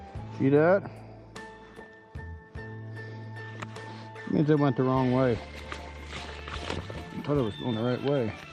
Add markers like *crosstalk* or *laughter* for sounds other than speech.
See that? means I went the wrong way. I thought I was going the right way. *clears throat*